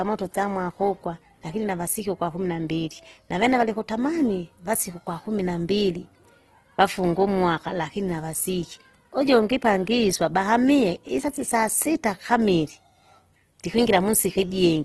isyamwaka ukwa lakini navasiki ukwakumi nambili, navene valikutamani? vasike ukwakumi nambili, vafunge umwaka lakini navasiki, ujungi pangiswa bahamie, isasi saa sita kamili, ndikwingira munsiki ijingi,